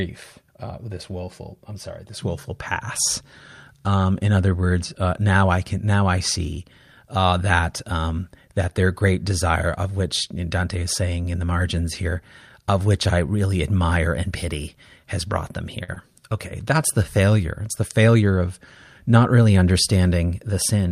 grief uh, this willful I'm sorry this willful pass. Um, in other words, uh, now I can now I see uh, that um, that their great desire of which Dante is saying in the margins here, of which I really admire and pity, has brought them here. Okay, that's the failure. It's the failure of not really understanding the sin.